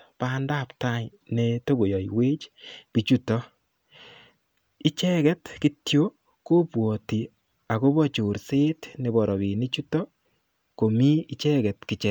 bandaptai netokoyoiwech bichuto icheket kityok kobwoti akobo chorset nepo rapini chuto komi icheket